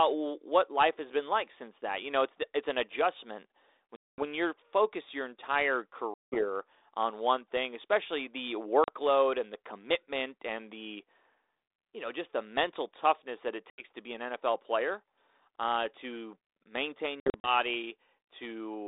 what life has been like since that. You know, it's the, it's an adjustment when when you're focused your entire career on one thing, especially the workload and the commitment and the you know just the mental toughness that it takes to be an NFL player, uh, to maintain your body, to